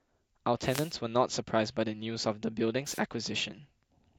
our tenants were not surprised by the news of the building's acquisition